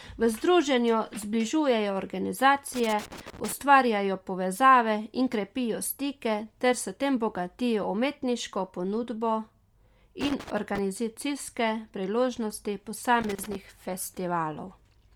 V združenju zbližujejo organizacije, ustvarjajo povezave in krepijo stike ter s tem bogatijo umetniško ponudbo in organizacijske priložnosti posameznih festivalov.